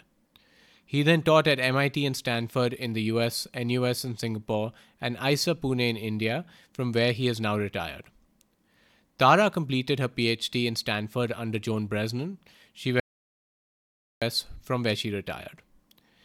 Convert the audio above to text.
He then taught at MIT and Stanford in the US, NUS in Singapore, and IISER Pune in India, from where he is now retired. Tara completed her PhD in Stanford under Joan Bresnan. She went NUS, from where she retired.